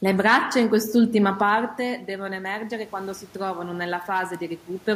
Le braccia in quest'ultima parte devono emergere quando si trovano nella fase di recupero,